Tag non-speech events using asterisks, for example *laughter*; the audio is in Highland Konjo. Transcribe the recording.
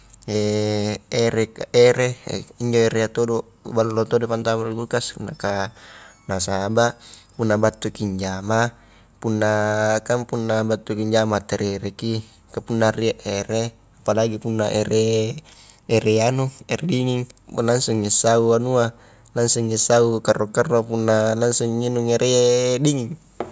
*hesitation* ere-ere *hesitation* injo erea todo ballo todo dipantama di kulkas, na kah nasaba, punna battuki njama, punna kan punna battuki njama terereki, ka punna rie ere apalagi punna ere-ere anu, air dinging, beh langsungi assau anua, langsungi assau karro-karroa punna langsungi ngirung ere dinging.